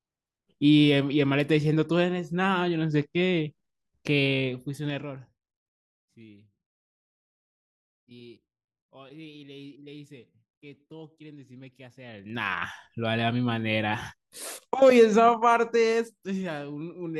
Y, el- y el mal está diciendo, tú eres nada, yo no sé qué, que fuiste un error. Sí, Y, o- y, y le, y le dice que todos quieren decirme qué hacer. Nah, lo haré a mi manera. Uy, esa parte es, o sea, un, un, le